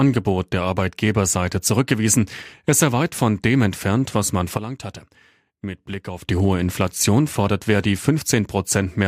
Angebot der Arbeitgeberseite zurückgewiesen. Es sei weit von dem entfernt, was man verlangt hatte. Mit Blick auf die hohe Inflation fordert Verdi 15 Prozent mehr